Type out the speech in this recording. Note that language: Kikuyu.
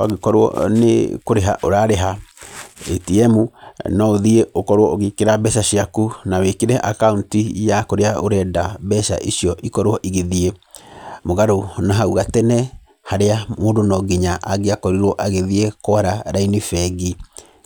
angĩkorwo nĩ kũrĩha ũrarĩha ATM no ũthiĩ na ũkorwo ũgĩkĩra mbeca ciaku, nawĩkĩre akaunti ya kũrĩa ũrenda mbeca icio ikorwo igĩthiĩ, mũgarũ na hau gatene harĩa mũndũ no nginya angĩakorirwo agĩthiĩ kwara raini bengi